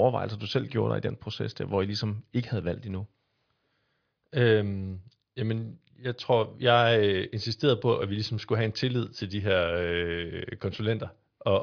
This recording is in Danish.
overvejelser, du selv gjorde dig i den proces, der, hvor I ligesom ikke havde valgt endnu? Øhm, jamen, jeg tror, jeg øh, insisterede på, at vi ligesom skulle have en tillid til de her øh, konsulenter, og,